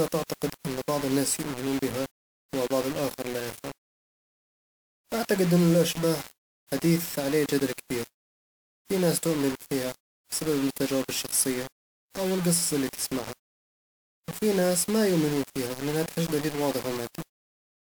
تعتقد أن بعض الناس يؤمن بها والبعض الآخر لا يفعل؟ أعتقد إنو الأشباح حديث عليه جدل كبير، في ناس تؤمن فيها بسبب التجارب الشخصية أو القصص اللي تسمعها وفي ناس ما يؤمنون فيها لأنها تحتاج دليل واضح ومادي